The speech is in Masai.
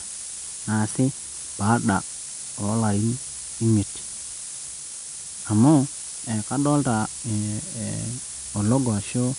naasi baada oolarin imiet. amu kadolta ologo ashu